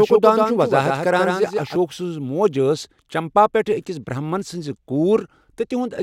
اشوکودان چھُ وَضاحَت کران زِ اشوک سنٛز موج ٲس چمپا پٮ۪ٹھ ٲکِس برہمن سنٛز کوٗر، تہٕ تہنٛد